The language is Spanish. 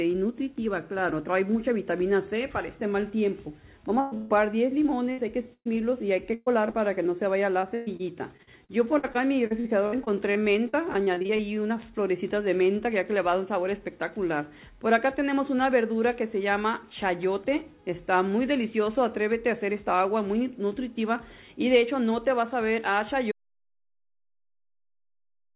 y nutritiva, claro. Trae mucha vitamina C para este mal tiempo. Vamos a ocupar 10 limones, hay que exprimirlos y hay que colar para que no se vaya la semillita. Yo por acá en mi refrigerador encontré menta, añadí ahí unas florecitas de menta ya que le va a dar un sabor espectacular. Por acá tenemos una verdura que se llama chayote, está muy delicioso, atrévete a hacer esta agua muy nutritiva y de hecho no te vas a ver a chayote,